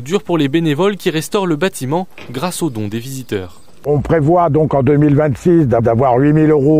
dur pour les bénévoles qui restaurent le bâtiment grâce aux dons des visiteurs. On prévoit donc en 2026 d'avoir 8000 euros